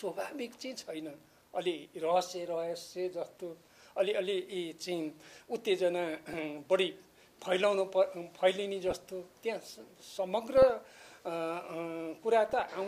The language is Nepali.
स्वाभाविक चाहिँ छैन अलि रहस्य रहस्य जस्तो अलिअलि यी चाहिँ उत्तेजना बढी फैलाउनु प फैलिने जस्तो त्यहाँ समग्र कुरा त आउन